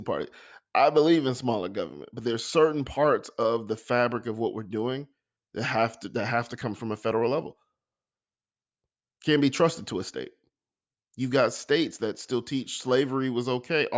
party. I believe in smaller government, but there's certain parts of the fabric of what we're doing that have to that have to come from a federal level. Can't be trusted to a state. You've got states that still teach slavery was okay,